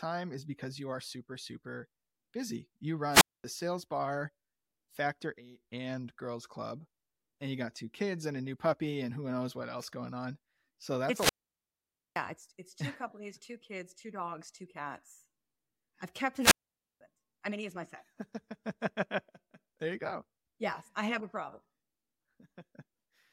time is because you are super, super busy. You run the Sales Bar, Factor 8, and Girls Club. And you got two kids and a new puppy and who knows what else going on. So that's Yeah. It's, it's two companies, two kids, two dogs, two cats. I've kept husband. I mean, he is my son. there you go. Yes, I have a problem.